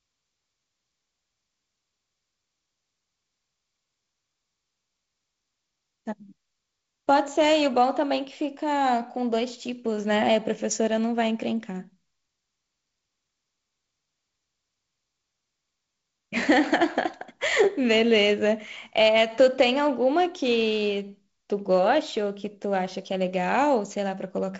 pode ser. E o bom também é que fica com dois tipos, né? Aí a professora não vai encrencar. Beleza. É, tu tem alguma que tu goste ou que tu acha que é legal, sei lá, pra colocar?